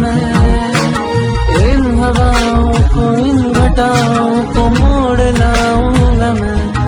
मैं इन हवाओं को इन घटाओं को मोड़ लाऊंगा मैं